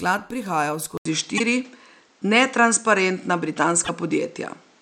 sklad prihajal skozi štiri netransparentna britanska podjetja.